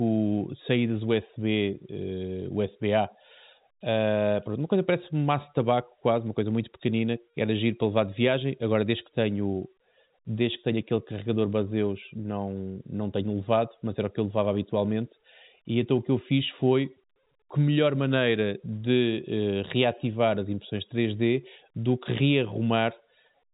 saídas USB, eh, USB-A. Uh, ah, uma coisa parece um maço de tabaco quase, uma coisa muito pequenina, era giro para levar de viagem, agora desde que tenho desde que tenho aquele carregador Baseus não, não tenho levado, mas era o que eu levava habitualmente, e então o que eu fiz foi que melhor maneira de uh, reativar as impressões 3D do que rearrumar